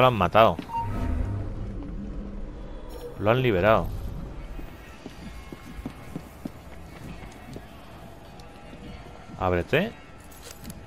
lo han matado. Lo han liberado. Ábrete.